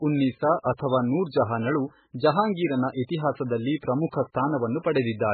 ಉನ್ ನೀಸಾ ಅಥವಾ ನೂರ್ ಜಹಾನಳು ಜಹಾಂಗೀರನ ಇತಿಹಾಸದಲ್ಲಿ ಪ್ರಮುಖ ಸ್ಥಾನವನ್ನು ಪಡೆದಿದ್ದಾಳೆ.